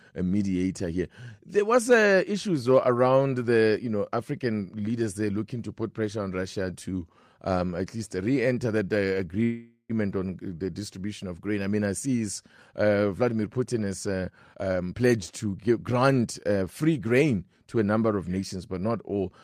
a mediator here, there was issues though, around the you know African leaders they looking to put pressure on Russia to um, at least re-enter that agreement on the distribution of grain. I mean, I see Vladimir Putin has um, pledged to give, grant free grain to a number of nations, but not all.